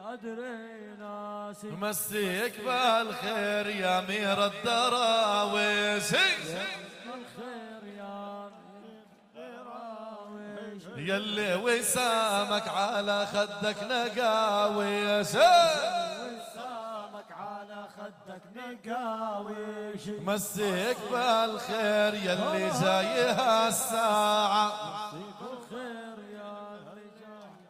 أدري ناسي مسيك بالخير يا مير الدراويش بالخير يا يلي وسامك على خدك نقاويش وسامك على خدك نقاويش مسيك بالخير يلي جاي هالساعة